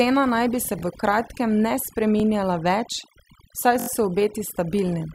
Ocena naj bi se v kratkem ne spreminjala več, saj so obeti stabilni.